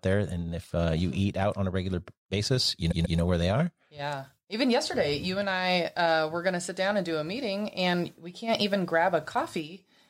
there, and if uh, you eat out on a regular basis, you know where they are. Yeah. Even yesterday, you and I uh, were going to sit down and do a meeting, and we can't even grab a coffee